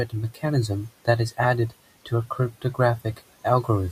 mechanism that is added to a cryptographic algorithm.